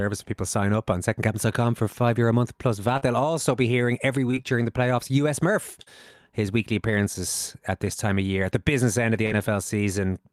Service people sign up on secondcaptains.com for five euro a month plus VAT. They'll also be hearing every week during the playoffs US Murph, his weekly appearances at this time of year, at the business end of the NFL season.